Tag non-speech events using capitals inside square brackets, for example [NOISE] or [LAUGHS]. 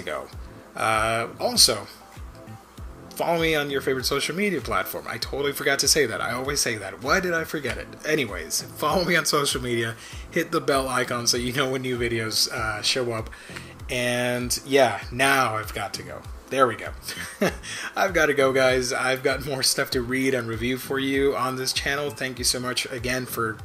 go. Uh, also, follow me on your favorite social media platform. I totally forgot to say that. I always say that. Why did I forget it? Anyways, follow me on social media, hit the bell icon so you know when new videos uh, show up, and yeah, now I've got to go. There we go. [LAUGHS] I've got to go, guys. I've got more stuff to read and review for you on this channel. Thank you so much again for